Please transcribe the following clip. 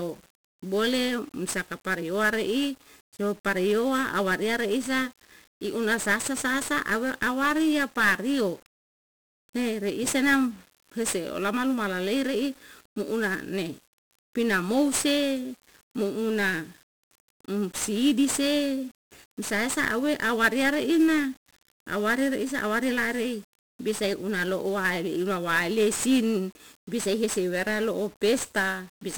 bole um saka pariyowa re'i, lo pariyowa awareya reisa, inasasa sasa, awariya pariyo, ne reisa nam hese olama luma laleire'i mo una ne, pinamou se, mo una um sidi se, musae sa awariya reina, awariya reisa, awariya la'a re'i, bisa una lo'o waele una waelesin, bisai hese wera lo'o pesta, bisa